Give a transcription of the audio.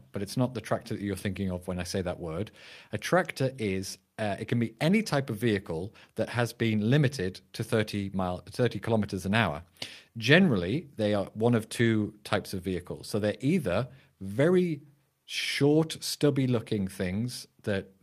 but it's not the tractor that you're thinking of when I say that word. A tractor is uh, it can be any type of vehicle that has been limited to 30 mile 30 kilometers an hour. Generally, they are one of two types of vehicles. So they're either very short, stubby looking things that